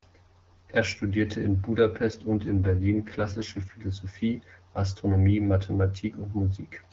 Er studierte in Budapest und in Berlin Klassische Philosophie, Astronomie, Mathematik und Musik.